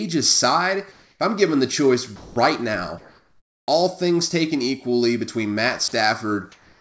aside, if I'm given the choice right now, all things taken equally between Matt Stafford